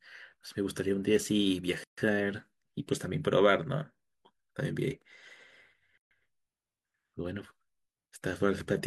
pues me gustaría un día así viajar y pues también probar, ¿no? También vi, pues, bueno, esta fue- la plática